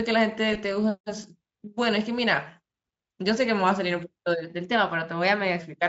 que la gente de Teus es, bueno, es que mira, yo sé que me va a salir un poquito de- del tema, pero te voy a medio explicar